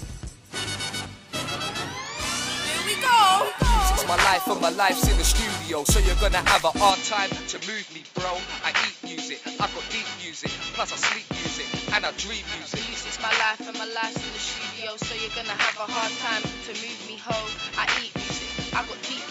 Here my life and my life's in the studio, so you're gonna have a hard time to move me, bro. I eat music, I got deep music, plus I sleep music and I dream music. Music's my life and my life's in the studio, so you're gonna have a hard time to move me, ho. I eat music, I got deep